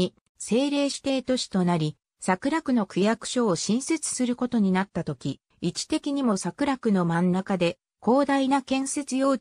に政令指定都市となり、桜区の区役所を新設することになった時、位置的にも桜区の真ん中で広大な建設用